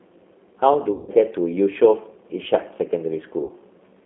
how do get to Yusof Ishak Secondary School